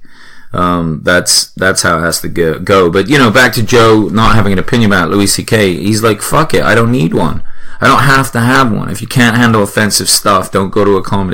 Um, that's that's how it has to go. But you know, back to Joe not having an opinion about Louis C.K. He's like, fuck it, I don't need one. I don't have to have one. If you can't handle offensive stuff, don't go to a comedy